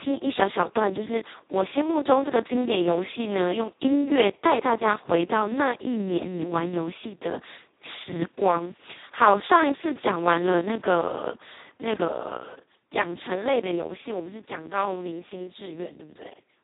听一小小段，就是我心目中这个经典游戏呢，用音乐带大家回到那一年你玩游戏的时光。好，上一次讲完了那个那个养成类的游戏，我们是讲到《明星志愿》，对不对？